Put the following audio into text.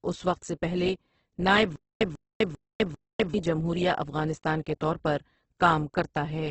اس وقت سے پہلے نائب جمہوریہ افغانستان کے طور پر کام کرتا ہے